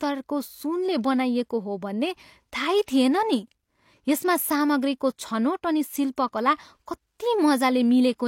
गुणस्तरको सुनले बनाइएको हो भन्ने थाहै थिएन नि। यसमा सामग्रीको छनोट अनि शिल्पकला कति मजाले मिलेको